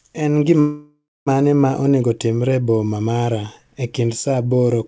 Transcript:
En gimane ma onego otimre e boma mara e kind saa aboro